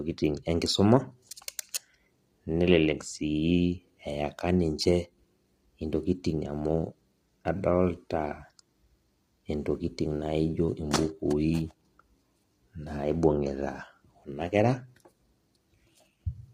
ntokitin enkisuma nelek si eyaka ninche ntokitin amu aldolta ntokitin naijo mbukui naibungita kuna kera